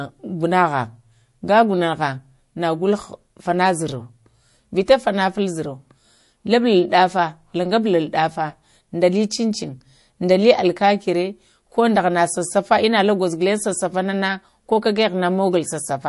ghn gəgunə tu ghn fana zuro, vita fanafal zəro, lubulol ɗafəda lə alkaki dali cin-cin da li alkakure ko ŋdəghana sassafa ina la gwozorə ghule sessafa na kokaghana mogol sessafa